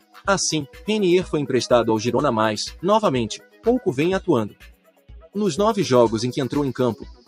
Assim, Renier foi emprestado ao Girona mais, novamente, pouco vem atuando. Nos nove jogos em que entrou em campo,